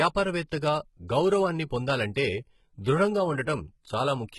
వ్యాపారవేత్తగా గౌరవాన్ని పొందాలంటే, దృఢంగా ఉండటం చాలా ముఖ్యం.